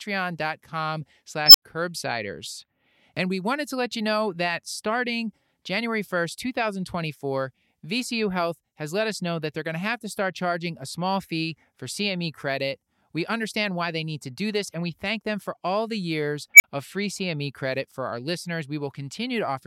Patreon.com slash curbsiders. And we wanted to let you know that starting January 1st, 2024, VCU Health has let us know that they're going to have to start charging a small fee for CME credit. We understand why they need to do this, and we thank them for all the years of free CME credit for our listeners. We will continue to offer